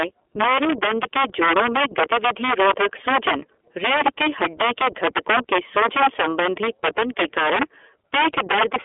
में, मेरुदंड के जोड़ों में गतिविधि रोधक सूजन, रीढ़ की हड्डी के घटकों के सूजन संबंधी पतन के कारण पीठ दर्द